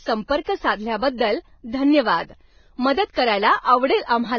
संपर्क साधल्याबद्दल धन्यवाद. मदत करायला आवडेल आम्हाला.